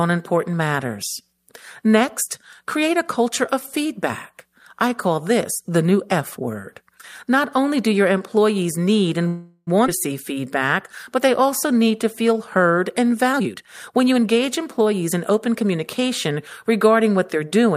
on important matters. Next, create a culture of feedback. I call this the new F word. Not only do your employees need and want receive feedback, but they also need to feel heard and valued. When you engage employees in open communication regarding what they're doing,